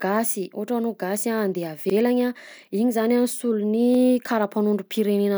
gasy ohatra anao gasy andeha avelagny, igny zany a solon'ny karapanondrom-piregnena